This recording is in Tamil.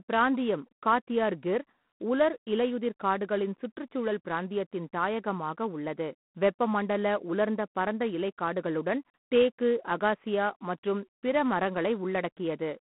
பிராந்தியம் காத்தியார்-கிர் உலர் இலையுதிர் காடுகளின் சுற்றுச்சூழல் பிராந்தியத்தின் தாயகமாக உள்ளது, வெப்பமண்டல உலர்ந்த பரந்த இலை காடுகளுடன் தேக்கு, அகாசியா மற்றும் பிற மரங்களை உள்ளடக்கியது.